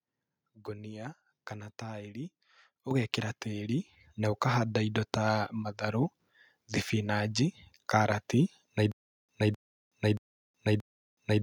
ngũnia, kana taĩri. Ũgekĩra tĩĩri, na ũkahanda indo ta matharũ, thibinanji, karati, na indo